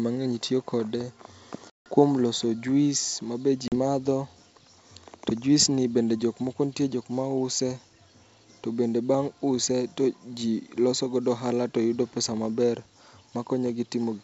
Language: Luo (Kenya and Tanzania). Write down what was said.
mang'eny tiyo kode kuom loso juis ma be ji madho. To juis ni bende jok moko nitie jok mause. To bende bang' use to ji loso godo ohala to yudo pesa maber ma konyogi timo gik